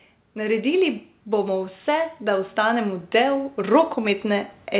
Naredili bomo vse, da ostanemo del rokometne